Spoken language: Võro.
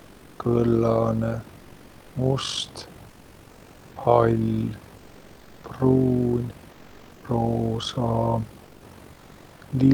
kõllanõ, must, hall, pruun, roosa,